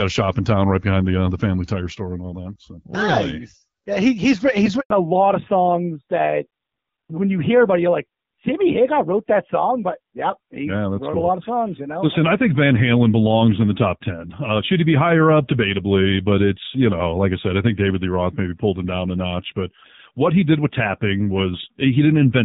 a shop in town right behind the uh, the Family Tire store and all that. So. Really? Nice. Yeah, he, he's he's written a lot of songs that when you hear about it, you're like, Sammy Hagar wrote that song, but yep, he yeah, that's wrote cool. a lot of songs, you know. Listen, I think Van Halen belongs in the top 10. Uh, should he be higher up? Debatably, but it's, you know, like I said, I think David Lee Roth maybe pulled him down a notch. But what he did with tapping was eh, he didn't invent